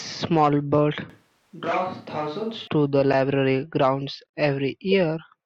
small bird draws thousands to the library grounds every year.